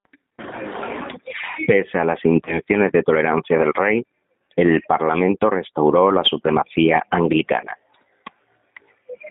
Pese a las intenciones de tolerancia del rey, el Parlamento restauró la supremacía anglicana.